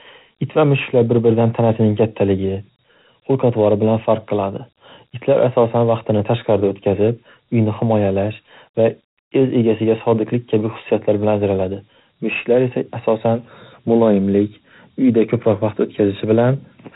It va mushiklar bir-biridan tanasining kattaligi, qxulqatvori bilan farq qiladi. Itlar asosan vaqtini tashqarida oʻtkazib, uyni himoyalash va oʻz egasiga sodiqlik kabi xususiyatlar bilan ajraladi. Mushklar esa asosan muloyimlik, uyda ko'proq vaqt o'tkazishi bilan